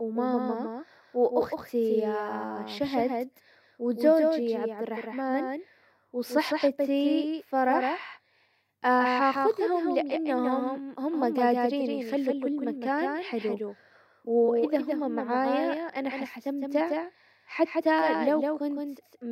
وماما واختي شهد وزوجي عبد الرحمن وصحبتي فرح، حاخذهم لانهم هم قادرين يخلوا كل مكان حلو، واذا هما معايا انا حستمتع حتى لو كنت